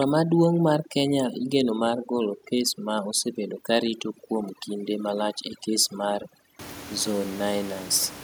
Maduong ' mar Kenya igeno mar golo kes ma osebedo ka rito kuom kinde malach e kes mar @Zone9ners.